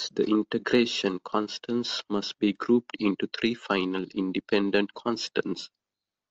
the integration constants must be grouped into three final independent constants.